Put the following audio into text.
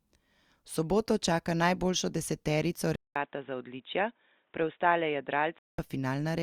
V soboto čaka najboljšo deseterico regata za odličja, preostale jadralce pa finalna